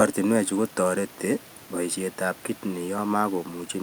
Ortunweechu kotareti poishetab kidney ya makomuchi